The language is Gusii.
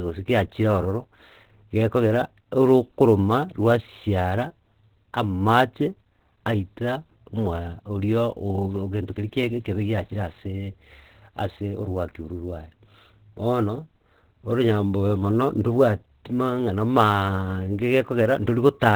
gose kiachire ororo, iga ekogera orokoroma rwasiara amache aita omwa oria ooog gento keria kiaiga kebe giachire aseeee ase orwaki oru rwaye. Bono, oronyambobe mono ndobwati mang'ana maaaaange gekogera ndorigotara